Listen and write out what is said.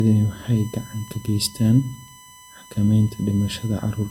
waxay gacan ka geystaan ??xakamaynta dhimashada carruurta.